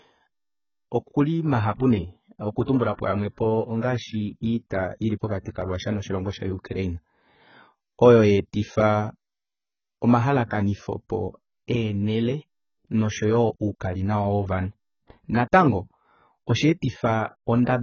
okuli mahapu nee okutumbulapo ashike imwepo ongaashi oita ili pokati ka russia noshilongo sha ukraine oyo yaetifa omahalakanifepo eenele oshoyo oukali nawa wovanhu natango osha etifa ondado